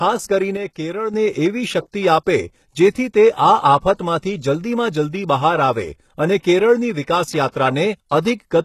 ખાસ કરીને કેરળને એવી શક્તિ આપે જેથી તે આ આફતમાંથી જલ્દીમાં જલ્દી બહાર આવે અને કેરળની વિકાસયાત્રાને અધિક